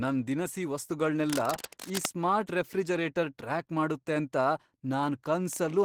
ನನ್ ದಿನಸಿ ವಸ್ತುಗಳ್ನೆಲ್ಲ ಈ ಸ್ಮಾರ್ಟ್ ರೆಫ್ರಿಜರೇಟರ್ ಟ್ರ್ಯಾಕ್ ಮಾಡುತ್ತೆ ಅಂತ ನಾನ್ ಕನ್ಸಲ್ಲೂ